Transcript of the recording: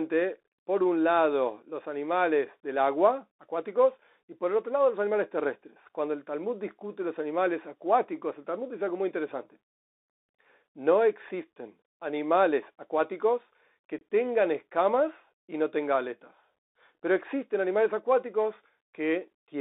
por un lado, los animales del agua, acuáticos, y por el otro lado, los animales terrestres. Cuando el Talmud discute los animales acuáticos, el Talmud dice algo muy interesante. No existen animales acuáticos que tengan escamas y no tengan aletas. Pero existen animales acuáticos que